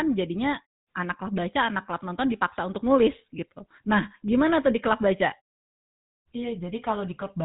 kan jadinya anak klub baca, anak klub nonton dipaksa untuk nulis gitu. Nah, gimana tuh di klub baca? Iya, jadi kalau di klub